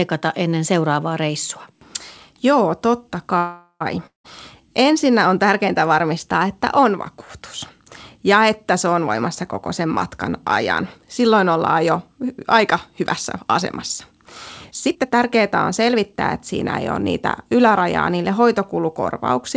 tsekata ennen seuraavaa reissua? Joo, totta kai. Ensinnä on tärkeintä varmistaa, että on vakuutus ja että se on voimassa koko sen matkan ajan. Silloin ollaan jo aika hyvässä asemassa. Sitten tärkeää on selvittää, että siinä ei ole niitä ylärajaa niille hoitokulukorvauksille,